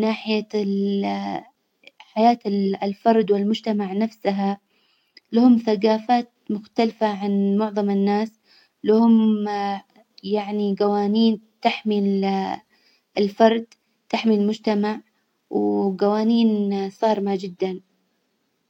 ناحية حياة ال- الفرد والمجتمع نفسها، لهم ثجافات مختلفة عن معظم الناس، لهم يعني جوانين تحمي الفرد، تحمي المجتمع، وجوانين صارمة جدا.